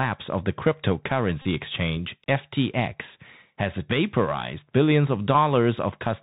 collapse of the cryptocurrency exchange FTX has vaporized billions of dollars of customer